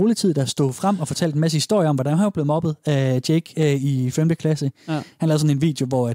skoletid, der stod frem og fortalte en masse historier om, hvordan han var blevet mobbet af Jake øh, i 5. klasse. Ja. Han lavede sådan en video, hvor